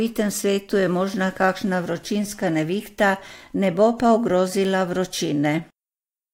svetu je možna kakšna vročinska nevihta, ne bo pa ogrozila vročine.